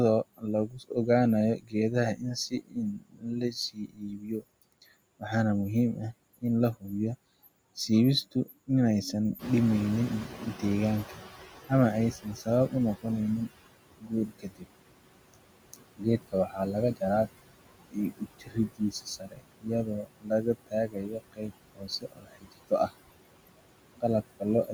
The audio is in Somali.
lagu ogaanayo geedaha la sii iibiyo. Waxaa muhiim ah in la hubiyo in siibistu inaysan dhimeynin deegaanka ama aysan sabab u noqoneynin guur. Kadib, geedka waxaa laga jaraa jiridiisa sare, iyadoo laga tagayo qaybta hoose ee xididdo ah. Qalabka loo